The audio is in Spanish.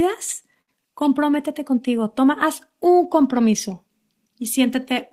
decidas, comprométete contigo. Toma, haz un compromiso y siéntete